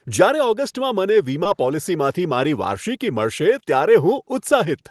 જયારે ઓગસ્ટમાં મને વીમા પોલિસીમાંથી મારી વાર્ષિકી મળશે ત્યારે હું ઉત્સાહિત